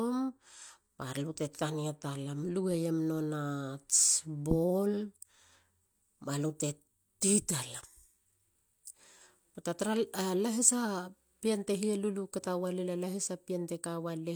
balute tania talam. Lueiema nonats bol balu te ti talam. Lahisa pien te lulukata melila lahisa pien te kaweni